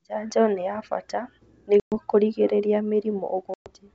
Njajo nĩyabata nĩguo kũrigĩrĩria mĩrimũ ũgwati